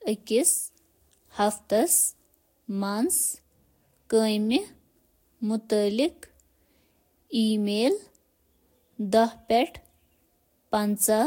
ہِنٛدِس ہفتَس دوران چھِ اوسط نفرَس لَگ بَگ. ترٛےٚ ہتھ شیٹھ ٲٹھ, ای میل میلان ییٚلہِ زن صِرِف